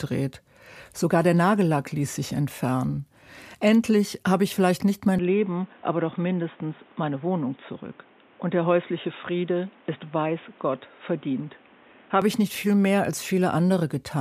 umgedreht. Sogar der Nagellack ließ sich entfernen. Endlich habe ich vielleicht nicht mein Leben, aber doch mindestens meine Wohnung zurück. Und der häusliche Friede ist weiß Gott verdient. Habe ich nicht viel mehr als viele andere getan